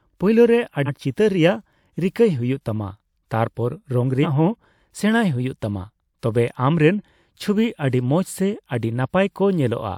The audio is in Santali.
ᱯᱳᱭᱞᱳ ᱨᱮ ᱟᱹᱰᱤ ᱟᱸᱴ ᱪᱤᱛᱟᱹᱨ ᱨᱮᱭᱟᱜ ᱨᱤᱠᱟᱹᱭ ᱦᱩᱭᱩᱜ ᱛᱟᱢᱟ ᱛᱟᱨᱯᱚᱨ ᱨᱚᱝ ᱨᱮᱭᱟᱜ ᱦᱚᱸ ᱥᱮᱸᱲᱟᱭ ᱦᱩᱭᱩᱜ ᱛᱟᱢᱟ᱾ ᱛᱚᱵᱮ ᱟᱢᱨᱮᱱ ᱪᱷᱩᱵᱤ ᱟᱹᱰᱤ ᱢᱚᱸᱡᱽ ᱥᱮ ᱟᱹᱰᱤ ᱱᱟᱯᱟᱭ ᱠᱚ ᱧᱮᱞᱚᱜᱼᱟ